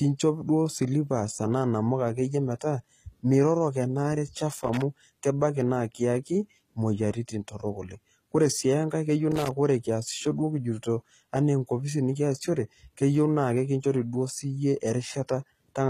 kinchop duo silipas anaa namuka pemiroro enaare sapuk kebaki nikiyaki moyiaritin torokok oleng, ore si enkae ore kiasisho oleng keyieu na ekinchori siyie erishata